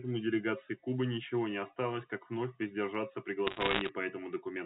Поэтому делегации Кубы ничего не осталось, как вновь воздержаться при голосовании по этому документу.